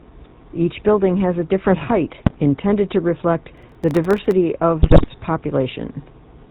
Each building has a different height, intended to reflect the diversity of its population.